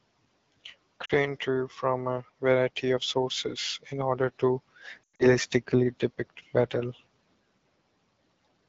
Crane drew from a variety of sources in order to realistically depict battle.